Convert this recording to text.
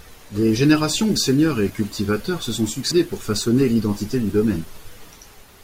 Des générations de seigneurs et cultivateurs se sont succédé pour façonner l'identité du domaine.